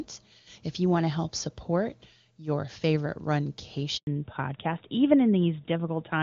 if you want to help support your favorite runcation podcast, even in these difficult